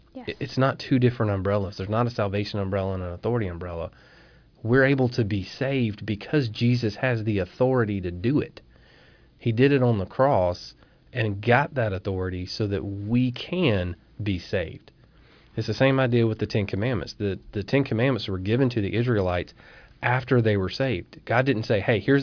Yes. It's not two different umbrellas. There's not a salvation umbrella and an authority umbrella. We're able to be saved because Jesus has the authority to do it. He did it on the cross and got that authority so that we can be saved. It's the same idea with the Ten Commandments. The, the Ten Commandments were given to the Israelites after they were saved. God didn't say, hey, here's